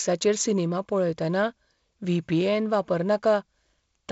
Cinema पळयतना VPN वापरनाका.